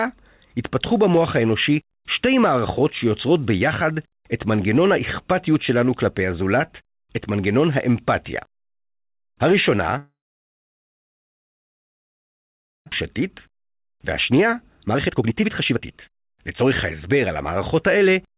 התפתחו במוח האנושי שתי מערכות שיוצרות ביחד את מנגנון האכפתיות שלנו כלפי הזולת, את מנגנון האמפתיה. הראשונה, תחושתית, והשנייה, מערכת קוגניטיבית חשיבתית. לצורך ההסבר על המערכות האלה,